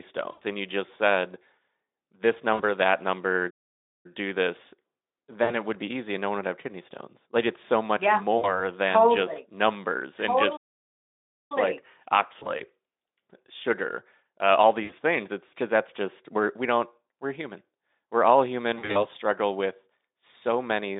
stones and you just said this number, that number, do this, then it would be easy and no one would have kidney stones. Like it's so much yeah. more than totally. just numbers totally. and just like oxalate, sugar, uh, all these things. It's because that's just we're we don't we're human. We're all human. We all struggle with so many